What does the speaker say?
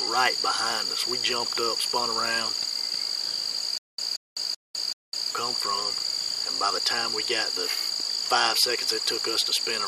Right behind us. We jumped up, spun around to come from. And by the time we got the five seconds it took us to spin